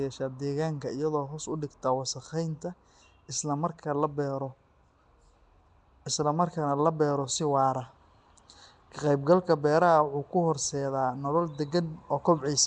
daryeeshaa deegaanka iyadoo hoos u dhigta wasakheynta, isla markaana la beero si waara. Ka qaybgalka beeraha wuxuu kuu horseedi karaa nolol deggan oo kobcaysa.